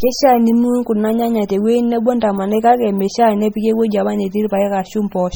Keishaa nimiun Kuna nyanya teewueji nebo ntaamanai kake meishaa nepiki ewueji apa netii irpaek ashuu mpoosho.